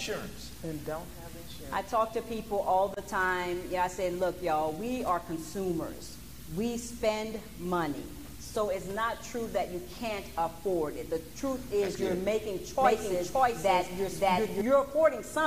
insurance. And don't have insurance. I talk to people all the time. Yeah, I say, look, y'all, we are consumers we spend money. So it's not true that you can't afford it. The truth is you're making choices that you're, you're, you're, affording